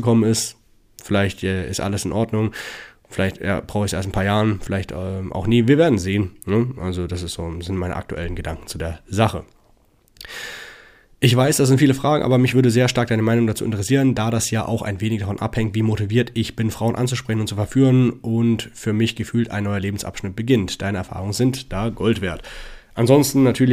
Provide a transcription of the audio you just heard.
rausgekommen ist. Vielleicht äh, ist alles in Ordnung. Vielleicht ja, brauche ich es erst ein paar Jahren, vielleicht ähm, auch nie. Wir werden sehen. Ne? Also, das ist so, sind meine aktuellen Gedanken zu der Sache. Ich weiß, das sind viele Fragen, aber mich würde sehr stark deine Meinung dazu interessieren, da das ja auch ein wenig davon abhängt, wie motiviert ich bin, Frauen anzusprechen und zu verführen und für mich gefühlt ein neuer Lebensabschnitt beginnt. Deine Erfahrungen sind da Gold wert. Ansonsten natürlich